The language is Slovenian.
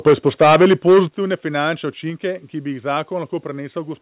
pa izpostavili pozitivne finančne učinke, ki bi jih zakon lahko prinesel